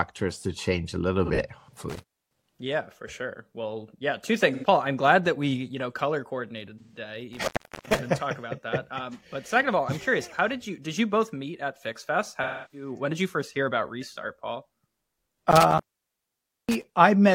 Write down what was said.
to change a little bit, hopefully. Yeah, for sure. Well, yeah, two things, Paul. I'm glad that we, you know, color coordinated today, didn't talk about that. Um, but second of all, I'm curious, how did you did you both meet at Fix Fest? How when did you first hear about Restart, Paul? I met